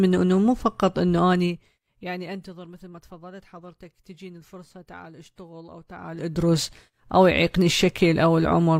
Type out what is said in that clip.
من انه مو فقط انه اني يعني انتظر مثل ما تفضلت حضرتك تجيني الفرصه تعال اشتغل او تعال ادرس او يعيقني الشكل او العمر